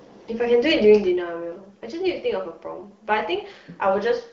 if I can do it during dinner I will I just need to think of a prompt but I think I will just